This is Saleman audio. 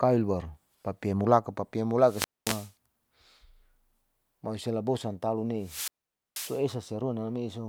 papi aimulaka, papa'ia mulaka mausiala bosan talu neic esa sorona meso.